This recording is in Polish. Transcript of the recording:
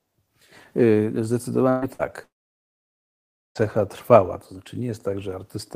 Y, zdecydowanie tak. cecha trwała. To znaczy, nie jest tak, że artysta